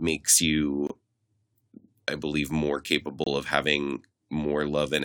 makes you i believe more capable of having more love and